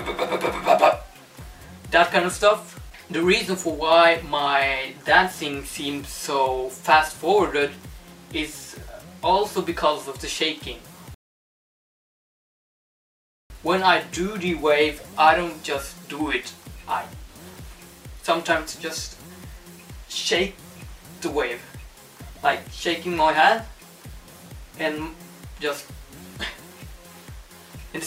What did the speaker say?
that kind of stuff. The reason for why my dancing seems so fast forwarded is also because of the shaking. When I do the wave, I don't just do it. I sometimes just shake the wave, like shaking my hand and just it